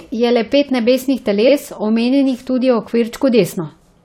je le pet nebesnih teles, omenjenih tudi v okvirčku desno.